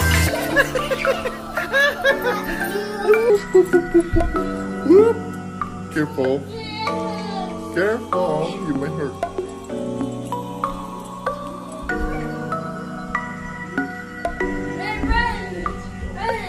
Careful. Careful, you might hurt.